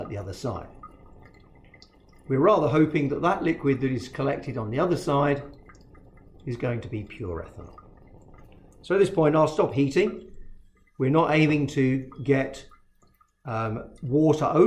at the other side. We're rather hoping that that liquid that is collected on the other side is going to be pure ethanol. So at this point I'll stop heating. We're not aiming to get um, water only